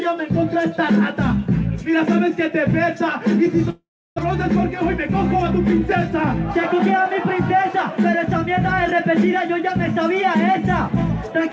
me encuentra esta rata. Mira, sabes que te pesa Y si soy Bros es porque hoy me cojo a tu princesa Te coge a mi princesa Pero esa mierda es repetida, yo ya me sabía esa Tranquilo